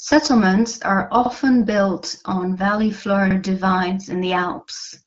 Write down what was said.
Settlements are often built on valley-floor divides in the Alps.